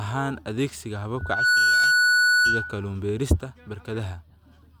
ahaan, adeegsiga hababka casriga ah sida kalluun-ka-beerista barkadaha.